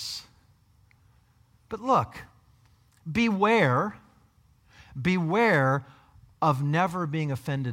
But look, beware, beware of never being offended